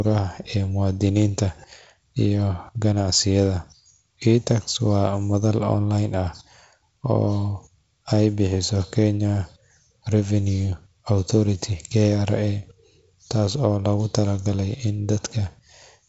ee muwaadiniinta iyo ganacsiyada Kenya. Nidaamkan waxaa laga heli karaa online waxaana loogu talagalay inuu meesha ka saaro waraaqaha